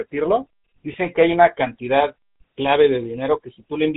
invertirlo. Dicen que hay una cantidad clave de dinero que si tú le